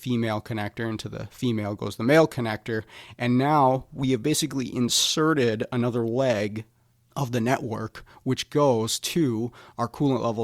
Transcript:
female connector, and to the female goes the male connector. And now we have basically inserted another leg of the network, which goes to our coolant level